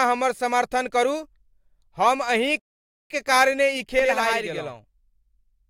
हमर समर्थन करू। हम अहीं क कारणेँ ई खेल हारि गेलहुँ!